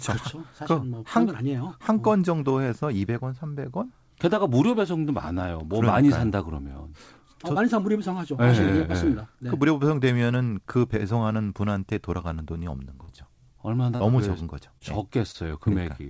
그렇죠. 그 사실 뭐한건 아니에요. 한 건 정도 해서 200원, 300원? 게다가 무료 배송도 많아요. 뭐 그러니까요. 많이 산다 그러면. 저, 어, 많이사 무료 배송하죠. 네, 사실 예, 그 네, 맞습니다. 네. 그 무료 배송되면은 그 배송하는 분한테 돌아가는 돈이 없는 거죠. 얼마나 너무 적은 거죠. 네. 적겠어요 금액이.